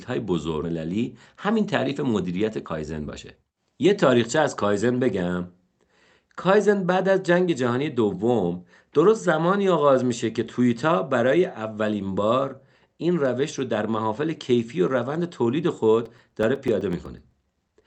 های بزرگ المللی همین تعریف مدیریت کایزن باشه یه تاریخچه از کایزن بگم کایزن بعد از جنگ جهانی دوم درست زمانی آغاز میشه که تویتا برای اولین بار این روش رو در محافل کیفی و روند تولید خود داره پیاده میکنه